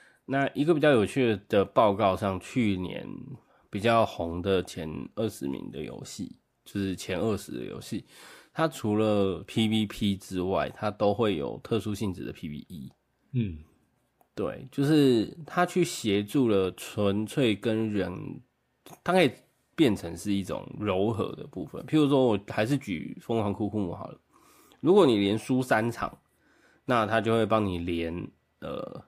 那一个比较有趣的报告上，去年比较红的前二十名的游戏，就是前二十的游戏，它除了 PVP 之外，它都会有特殊性质的 PVE。嗯，对，就是它去协助了纯粹跟人，它可以。变成是一种柔和的部分，譬如说，我还是举疯狂酷酷我好了。如果你连输三场，那他就会帮你连呃